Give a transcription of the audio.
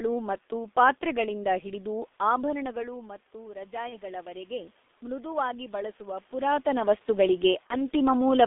ಮತ್ತು ಪಾತ್ರೆಗಳಿಂದ ಹಿಡಿದು ಆಭರಣಗಳು ಮತ್ತು ರಜಾಯಿಗಳವರೆಗೆ ಮೃದುವಾಗಿ ಬಳಸುವ ಪುರಾತನ ವಸ್ತುಗಳಿಗೆ ಅಂತಿಮ